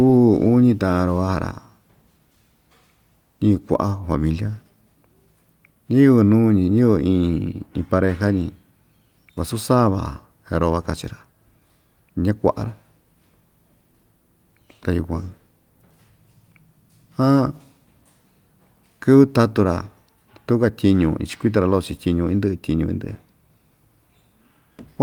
Uu uñi taꞌan arova iin kuaꞌa familia ñiyɨvɨ nuu‑ñi ñiyɨvɨ iin pareja‑ñi vasu sava arova kachi‑ra ñakuaꞌa ta yukuan aan kɨ́vɨ́ tatu‑ra tuu‑ka tyiñu ichikuita‑ra loꞌo chiꞌin tyiñu indɨꞌɨ tyiñu indɨꞌɨ